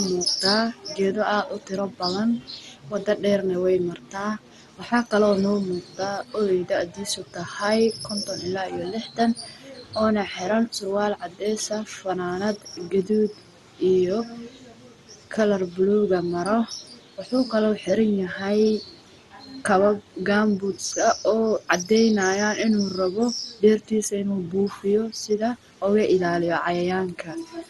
muuqda geeda aad utira badan wadana weey noo muqata waxaa jiraa duq meesha taagan oo qabo maryo oo rabo inuu beertisa buifiyo si uu oga ilaaliyo cayayaanka.